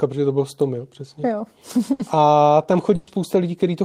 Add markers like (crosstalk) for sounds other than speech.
protože to bylo 100 mil přesně. Jo. (laughs) a tam chodí spousta lidí, kteří to